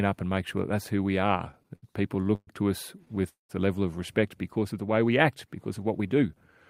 up and make sure that that's who we are. That people look to us with a level of respect because of the way we act, because of what we do,